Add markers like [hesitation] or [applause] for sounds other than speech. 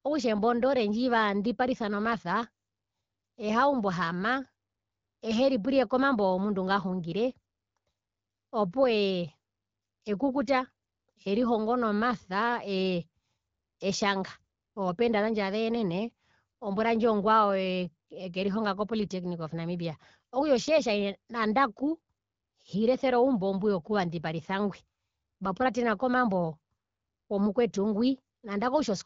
Okutja embo ndo rendjivandiparisa nomasa ehaumbu ohama eheripurire komambo womundu ngahungire opuwo ee ekukuta erihongo nomasa ee etjanga ozopenda zandje azeenene ombura ndji ongwao [hesitation] ekerihonga ko politechnic of namibia okutja otjeetja nandaku hiresere oumbo mbwi wokuvandiparisa ngwi mbapuratena komambo womukwetu ngwi nandaku okutja